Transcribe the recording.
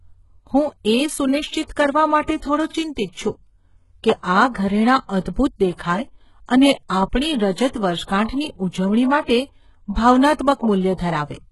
હું એ સુનિશ્ચિત કરવા માટે થોડો ચિંતિત છું કે આ ઘરેણાં અદ્ભુત દેખાય અને આપણી રજત વર્ષગાંઠની ઉજવણી માટે ભાવનાત્મક મૂલ્ય ધરાવે.